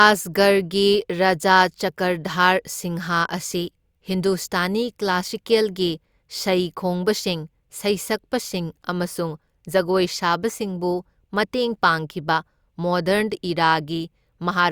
ꯔꯥꯏꯁꯒꯔꯒꯤ ꯔꯥꯖꯥ ꯆꯀ꯭ꯔꯙꯥꯔ ꯁꯤꯡꯍ ꯑꯁꯤ ꯍꯤꯟꯗꯨꯁꯇꯥꯅꯤ ꯀ꯭ꯂꯥꯁꯤꯀꯦꯜꯒꯤ ꯁꯩꯈꯣꯡꯕꯁꯤꯡ, ꯁꯩꯁꯛꯄꯁꯤꯡ ꯑꯃꯁꯨꯡ ꯖꯒꯣꯏ ꯁꯥꯕꯁꯤꯡꯕꯨ ꯃꯇꯦꯡ ꯄꯥꯡꯈꯤꯕ ꯃꯣꯗ꯭ꯔꯟ ꯏꯔꯥꯒꯤ